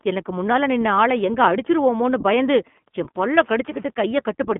எனக்கு முன்னால நின்ன ஆள எங்க அடிச்சிருவோமோன்னு பயந்து என் பல்லை கடிச்சுக்கிட்டு கைய